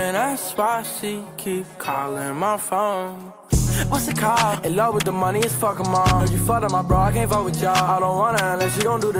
And that's why she keep calling my phone What's it called? In love with the money, it's fuck em all. you fuck up my bro, I can't vote with y'all. I don't want her unless she gon' do the